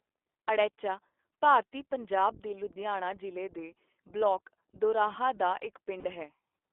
ਅੜੈਚਾਂ ਭਾਰਤੀ ਪੰਜਾਬ ਦੇ ਲੁਧਿਆਣਾ ਜ਼ਿਲ੍ਹੇ ਦੇ ਬਲਾਕ ਦੋਰਾਹਾ ਦਾ ਇੱਕ ਪਿੰਡ ਹੈ।